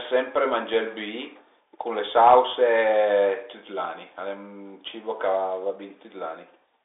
sempre mangé ël büì cun le sause tüt l'ani, al e ën cibo ch'a va bin tüt l'ani